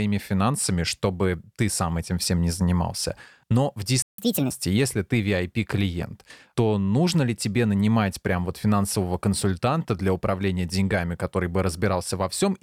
финансами, чтобы ты сам этим всем не занимался. Но в действительности, если ты VIP-клиент, то нужно ли тебе нанимать прям вот финансового консультанта для управления деньгами, который бы разбирался во всем,